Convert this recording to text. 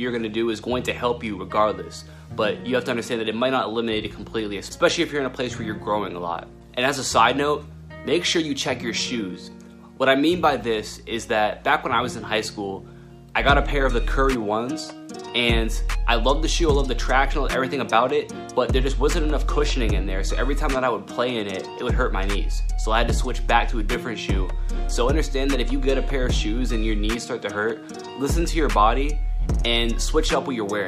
you're gonna do is going to help you regardless. But you have to understand that it might not eliminate it completely, especially if you're in a place where you're growing a lot. And as a side note, make sure you check your shoes. What I mean by this is that back when I was in high school, I got a pair of the Curry ones and I love the shoe, I love the traction, love everything about it, but there just wasn't enough cushioning in there, so every time that I would play in it, it would hurt my knees. So I had to switch back to a different shoe. So understand that if you get a pair of shoes and your knees start to hurt, listen to your body and switch up what you're wearing.